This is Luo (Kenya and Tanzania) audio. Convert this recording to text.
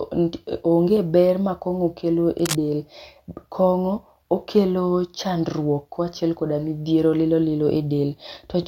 onge ber ma kong'o kelo e del. Kong'o okelo chandruok kaachiel koda midhiero lilo lilo e del to